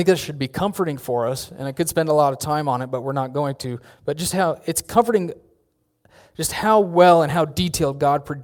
think that should be comforting for us, and I could spend a lot of time on it, but we're not going to. But just how it's comforting, just how well and how detailed God